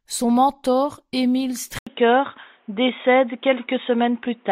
Son mentor Emil Stricker décède quelques semaines plus